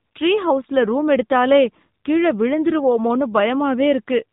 Tree ஹவுஸ்ல room எடுத்தாலே, கீழ விழந்திருவோமோன்னு பயமாவே இருக்கு.